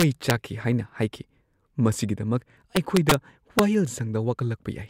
ꯃꯩ ꯆꯥꯛꯈꯤ ꯍꯥꯏꯅ ꯍꯥꯏꯈꯤ꯫ ꯃꯁꯤꯒꯤꯗꯃꯛ ꯑꯩꯈꯣꯏꯗ ꯋꯥꯌꯦꯜꯁꯪꯗ ꯋꯥꯀꯠꯂꯛꯄ ꯌꯥꯏ꯫